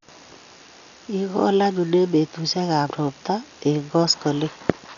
Igol anyun eng' peetuusyegap ropta eng' koskoleny.